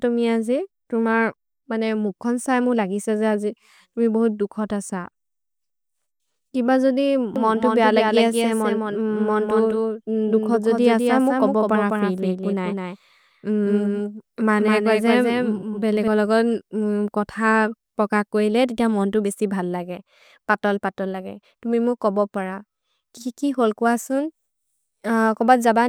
तुमि अजे?। तुमर् मुखन्स एमु लगिस अजे, तुमि बहोत् दुखत् अस। किब जोदि मोन्तु बिय लगि असे, मोन्तु दुखत् जोदि अस, तुमि कबो पर फ्री ले?। कुनए?। मने एको अजे, बेलेकोलोगोन् कोथ पककोए ले, तिग मोन्तु बेसि भल् लगे। पतल् पतल् लगे। तुमि मु कबो पर?। किकि होल् क्वसुन्?। कोब जबनि